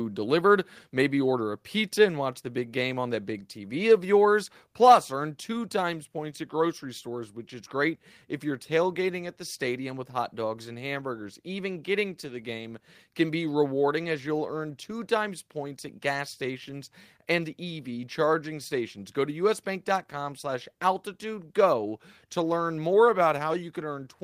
food delivered. Maybe order a pizza and watch the big game on that big TV of yours. Plus, earn two times points at grocery stores, which is great if you're tailgating at the stadium with hot dogs and hamburgers. Even getting to the game can be rewarding as you'll earn two times points at gas stations and EV charging stations. Go to usbank.com slash altitude go to learn more about how you can earn